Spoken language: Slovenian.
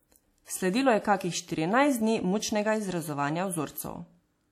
Sledilo je kakih štirinajst dni mučnega izrezovanja vzorcev.